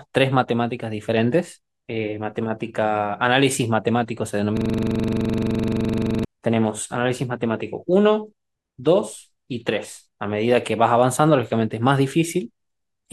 tres matemáticas diferentes. eh, matemática, análisis matemático se denomina Tenemos análisis matemático uno, 2 y 3. A medida que vas avanzando, lógicamente es más difícil.